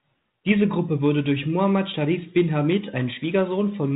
Diese Gruppe wurde durch Muhammad Scharif bin Hamid, einem Schwiegersohn von